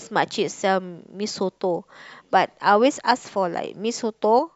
this Mak Cik sell mee soto but I always ask for like mee-soto